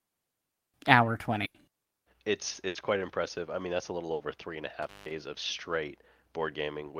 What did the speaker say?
hour 20. It's it's quite impressive. I mean, that's a little over three and a days of straight board gaming,